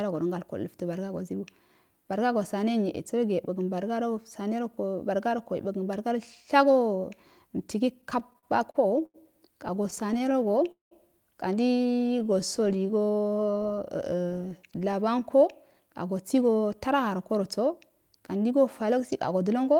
ragodo ngalko utal baraga so zibu banga so sane enya saragi yenagon beraga ko yanagon ba rasarol shago akikab ako so sambego kandi so saligo a a labo onko a goshigo taurha rakor sokandi so talangobi ka go dalongo